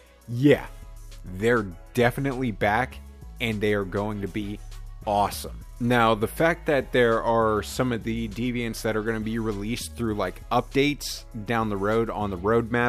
yeah, they're definitely back and they are going to be awesome. Now, the fact that there are some of the Deviants that are going to be released through like updates down the road on the roadmap,